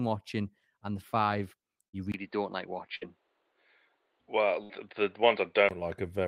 watching and the five you really don't like watching. Well, the, the ones I don't like are very